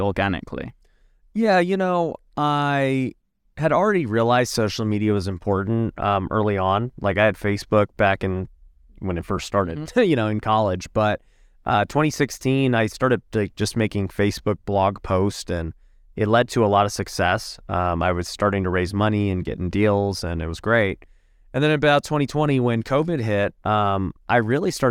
organically. Yeah, you know, I had already realized social media was important um, early on. Like I had Facebook back in when it first started, mm-hmm. you know, in college. But uh, 2016, I started like, just making Facebook blog posts, and it led to a lot of success. Um, I was starting to raise money and getting deals, and it was great. And then about 2020, when COVID hit, um, I really started